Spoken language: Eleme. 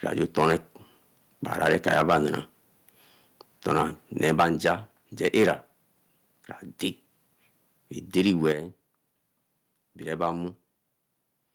gbarekareba nara, tona neeba nja eara, ka dey, weeh deeri weeh, bireba nmu